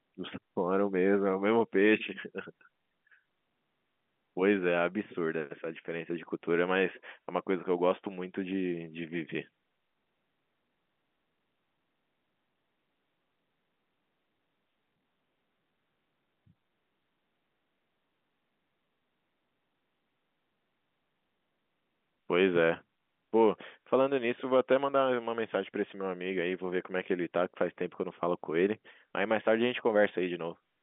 Pô, era o mesmo, é o mesmo peixe. Pois é, absurda essa diferença de cultura, mas é uma coisa que eu gosto muito de, de viver. Pois é. Pô, falando nisso, vou até mandar uma mensagem pra esse meu amigo aí, vou ver como é que ele tá, que faz tempo que eu não falo com ele. Aí mais tarde a gente conversa aí de novo.